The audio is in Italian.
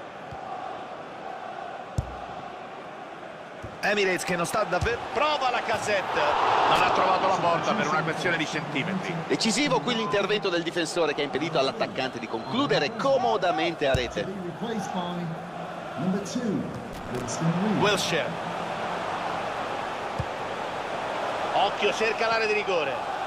Emirates che non sta davvero... Prova la casetta! Non ha trovato la porta per una questione di centimetri. Decisivo qui l'intervento del difensore che ha impedito all'attaccante di concludere comodamente a rete. Wilshire. Occhio, cerca l'area di rigore.